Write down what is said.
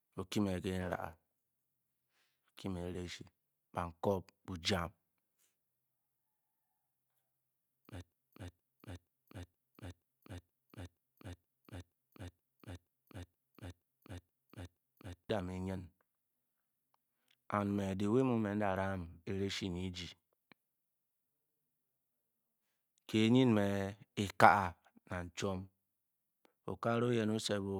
oki me kii ráá okime erashi bakop bujam metó da' me' nyn and the way mu me nda ram erashi nyi ji kii nyn me ekai' nang chwon. okagara oyeri o-cet be